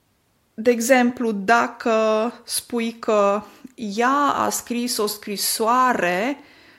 De exemplu, dacă spui că ea a scris o scrisoare